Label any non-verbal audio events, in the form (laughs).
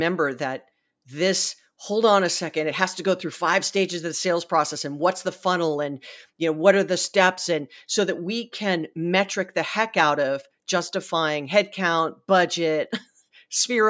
remember that this hold on a second it has to go through five stages of the sales process and what's the funnel and you know what are the steps and so that we can metric the heck out of justifying headcount budget (laughs) sphere